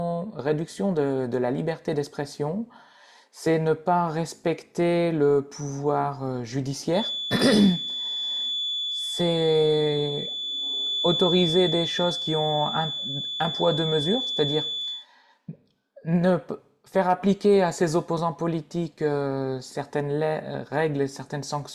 réduction de, de la liberté d'expression, c'est ne pas respecter le pouvoir euh, judiciaire, c'est autoriser des choses qui ont un, un poids, deux mesures, c'est-à-dire Ne p- faire appliquer à ses opposants politiques euh, certaines lai- règles et certaines sanctions